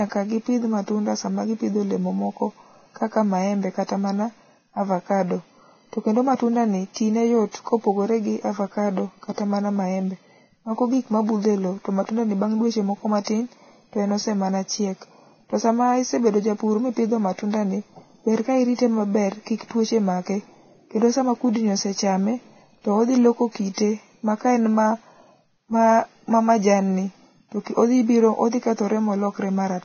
nyaka gipidh matunda sama gipidho olemo moko kaka maembe kata mana avakado, to kendo matundani tine yot kopogore gi avakado kata mana maembe. Ok gik mabudho e lowo to matundani bang' dweche moko matin ,to en osemana chiek. To sama isebedo japur mipidho matundani, ber ka irite maber ,kik tuoche make, kendo sama kudni osechame, to odhi loko kite ma kaen mamajanni, to odhi kethore molokre maratong'.